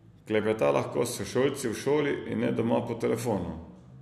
Klepeta lahko s sošolci v šoli in ne doma po telefonu.